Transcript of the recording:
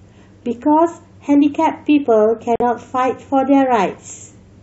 because handicapped people cannot fight for their rights